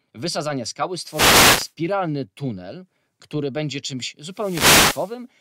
wysadzania skały stworzyć taki spiralny tunel, który będzie czymś zupełnie wyjątkowym,